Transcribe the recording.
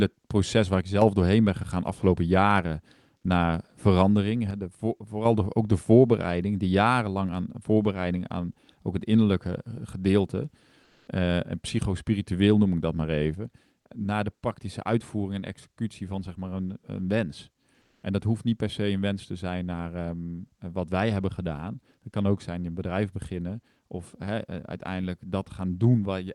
proces waar ik zelf doorheen ben gegaan afgelopen jaren naar verandering. Hè, de vooral ook de voorbereiding, de jarenlang aan voorbereiding aan ook het innerlijke eh, gedeelte. Eh, en psychospiritueel noem ik dat maar even. Naar de praktische uitvoering en executie van zeg maar een, een wens. En dat hoeft niet per se een wens te zijn naar ehm, wat wij hebben gedaan. Dat kan ook zijn een bedrijf beginnen of eh, uiteindelijk dat gaan doen waar je echt jouw